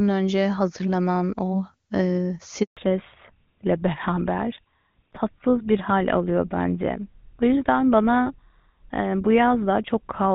önce hazırlanan o e, stresle beraber tatsız bir hal alıyor bence. Bu yüzden bana e, bu yaz da çok kaos